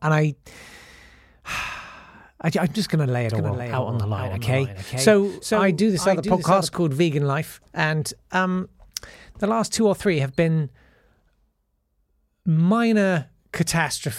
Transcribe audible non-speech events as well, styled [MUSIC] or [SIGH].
and I. [SIGHS] I, am just going to lay it all out on the line, okay? So I do this other podcast called Vegan Life, and um, the last two or three have been minor catastrophes,